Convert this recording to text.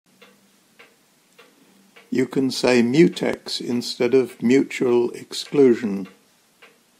You can say mutex instead of mutual exclusion.